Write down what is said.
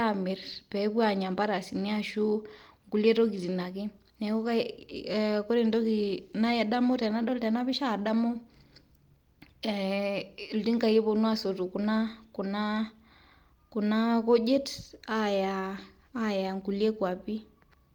aamir pee epuo aanya imparasini ashu kulie tokitin ake. neeku ore entoki nadamu ten apisha. iltinkai epuonu aasotu kuna kujit aaya kulie kuapi.